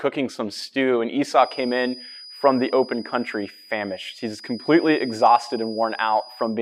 cooking some stew, and Esau came in from the open country famished. He's completely exhausted and worn out from